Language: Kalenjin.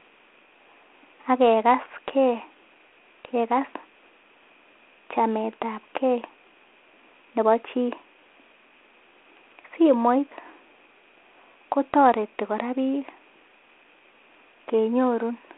akekas gee, kekas chametabgee nebo chii, simoit kotoreti kora biik kenyorun